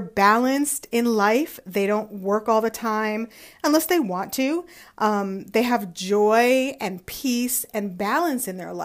balanced in life. They don't work all the time unless they want to. Um, they have joy and peace and balance in their